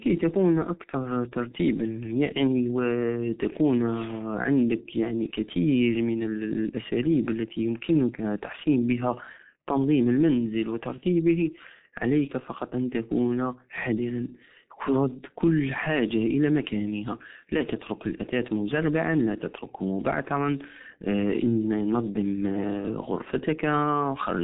لكي تكون اكتر ترتيبا يعني وتكون عندك الكتير من الاساليب التى يمكنك تحسين بها تنظيم المنزل وترتيبه عليك فقط ان تكون حدرا رد كل حاجة الى مكانها لاتترك الاتات مزربعا لا تتركه مبعترا ان- ننظم غرفتك خرج